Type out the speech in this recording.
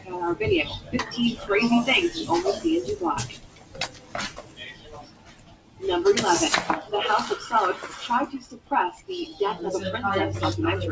out our video 15 Crazy Things You Only See in Dubai. Number 11. The House of Saud tried to suppress the Death of a Princess documentary.